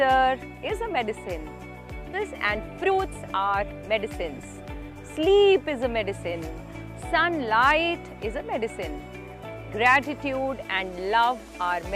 is a medicine. and fruits are medicines. Sleep is a medicine. Sunlight is a medicine. Gratitude and love are